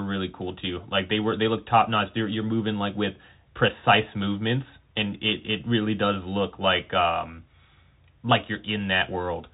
really cool too. Like they were, they look top notch. You're moving like with precise movements, and it it really does look like um, like you're in that world.